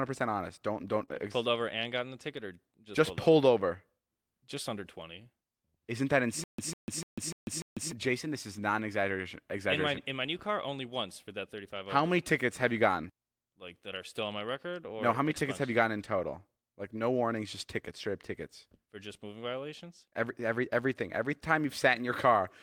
100% honest. Don't don't ex- pulled over and gotten the ticket or just, just pulled, pulled over? over? Just under 20. Isn't that insane? Jason, this is non exaggeration. In my, in my new car, only once for that 35. How many tickets have you gotten? Like that are still on my record or No, how many tickets months? have you gotten in total? Like no warnings, just tickets, straight up tickets. For just moving violations? Every every everything. Every time you've sat in your car.